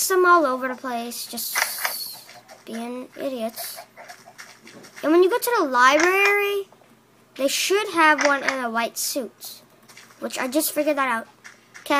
some all over the place. Just being idiots. And when you go to the library... They should have one in a white suit, which I just figured that out.